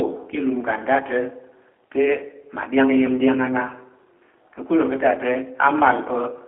ki ilim ga data̱, te mma ɗya’ng iya̱n ɗy’ang ‘ na. Kakul nva̱ ta te amal